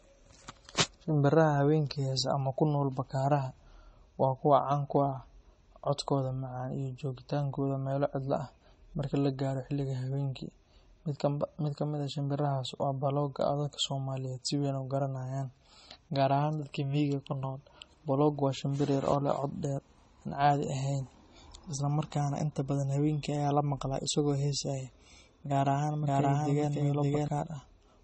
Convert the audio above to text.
Shimbiraha habeenkii heesa ama ku nool bakaaraha waa kuwo caan ku ah codkooda macaan iyo joogitaankooda meelo cidlo ah marka la gaaro xilliga habeenkii. Mid kamid ah shimbirahaas waa baloogga, oo dadka Soomaaliyeed si weyn u garanayaan, gaar ahaan dadka miyiga ku nool. Balooggu waa shimbir yar oo leh cod dheer oo aan caadi ahayn, isla markaana inta badan habeenkii ayaa la maqlaa isagoo heesaya, gaar ahaan marka ay degaan meelo bakaar ah